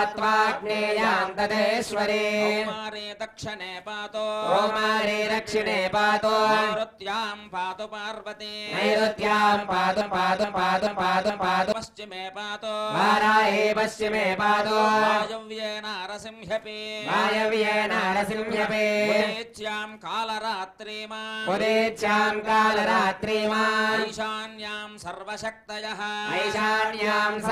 मात्वाग्नेयां तथेश्वरे मारे तक्षणे पातो ॐ दक्षिणे पादो नृत्यां पातु पार्वती नैत्यां पातु पश्चिमे पातु आराहे पश्चिमे पादो आयव्ये नारसिंह्यपे आयव्यंहपेच्यां कालरात्रे माच्यां कालरात्रे ईशान्यां सर्वशक्तयः ईशान्यां